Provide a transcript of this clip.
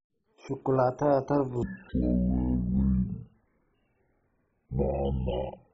Shukulaatada truffles waa waaweyn, nacnac